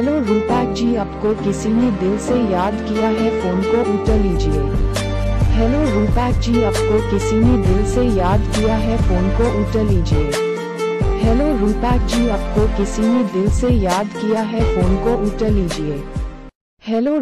hello रूपा जी आपको किसी ने दिल से याद किया है फोन को उठा लीजिए हेलो रूपा जी आपको किसी ने दिल से याद किया है फोन को उठा लीजिए हेलो रूपा जी आपको किसी ने दिल से याद किया है फोन को उठा लीजिए हेलो